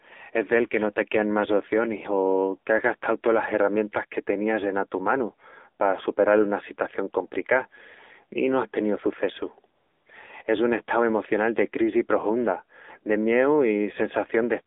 es vel que no te quean más ocionis o qu'ás gastau tolas herramientas que tenías ena tu manu pa superal una sitación compricá i no ás teníu çucessu. Es un estau emocional de crisi prohunda, de mieu i sensación de